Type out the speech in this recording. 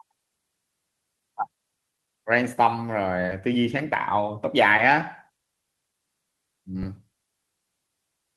brainstorm rồi ờ, tư duy sáng tạo, tóc dài á. Ừ.